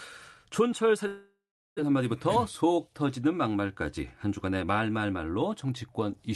촌철 살인의 한마디부터 네. 속 터지는 막말까지 한 주간의 말말말로 정치권